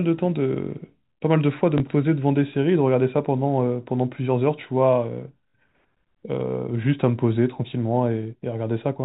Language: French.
de temps de. pas mal de fois de me poser devant des séries et de regarder ça pendant, euh, pendant plusieurs heures, tu vois, euh, euh, juste à me poser tranquillement et, et à regarder ça, quoi.